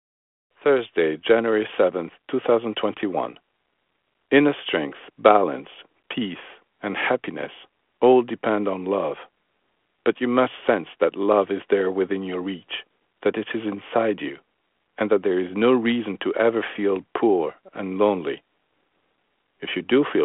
Thursday, January 7th, 2021. Inner strength, balance, peace, and happiness all depend on love. But you must sense that love is there within your reach, that it is inside you, and that there is no reason to ever feel poor and lonely. If you do feel